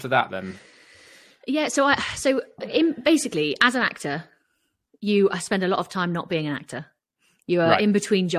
that then? Yeah, so I so in, basically as an actor, you spend a lot of time not being an actor. You are right. in between